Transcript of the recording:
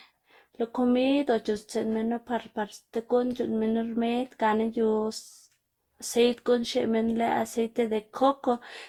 lo komid o c̲h̲uꞌnnstsiꞌnu minu par par stib guꞌn c̲h̲uꞌnn minn rmed gana yu seid guꞌn xneꞌ minn lë aceite de koko,